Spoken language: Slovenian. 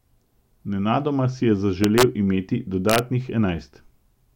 Nenadoma si je zaželel imeti dodatnih enajst.